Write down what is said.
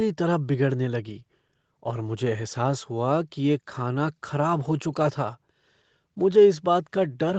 तरह बिगड़ने लगी और मुझे एहसास हुआ कि ये खाना खराब हो चुका था। मुझे इस बात का डर